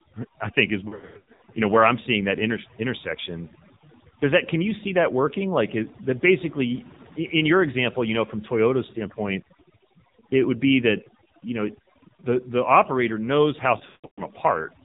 i think is where you know where i'm seeing that inter- intersection does that can you see that working like that basically in your example, you know, from Toyota's standpoint, it would be that you know the the operator knows how to form a part,